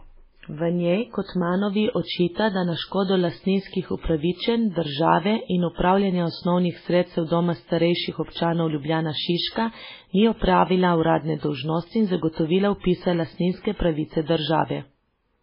V njej Cotmanovi očita, da na škodo lastninskih upravičenj države in upravljanja osnovnih sredstev Doma starejših občanov Ljubljana Šiška ni opravila uradne dolžnosti in zagotovila vpisa lastninske pravice države.